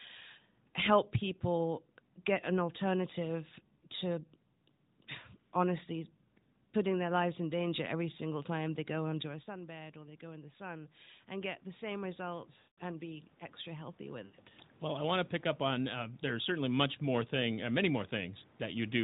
help people get an alternative to honestly putting their lives in danger every single time they go onto a sunbed or they go in the sun and get the same results and be extra healthy with it. Well, I want to pick up on uh, there's certainly much more thing, uh, many more things that you do